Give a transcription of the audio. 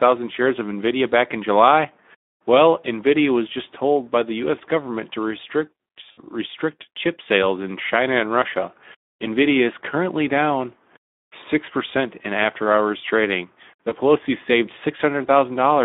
shares of Nvidia back in July? Well, Nvidia was just told by the U.S. government to restrict restrict chip sales in China and Russia, Nvidia is currently down 6% in after hours trading. The Pelosi saved $600,000